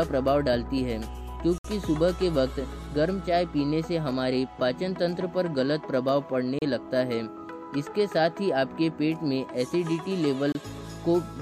प्रभाव डालती है क्योंकि सुबह के वक्त गर्म चाय पीने से हमारे पाचन तंत्र पर गलत प्रभाव पड़ने लगता है इसके साथ ही आपके पेट में एसिडिटी लेवल को